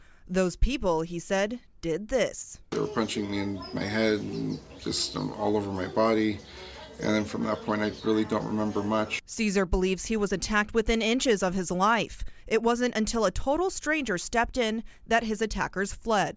Those people, he said, did this. They were punching me in my head and just um, all over my body. And then from that point, I really don't remember much. Caesar believes he was attacked within inches of his life. It wasn't until a total stranger stepped in that his attackers fled.